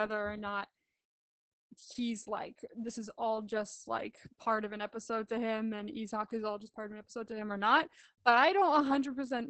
whether or not he's like this is all just like part of an episode to him and Isak is all just part of an episode to him or not but I don't 100%